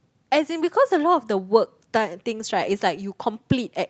as in because a lot of the work done things right is like you complete at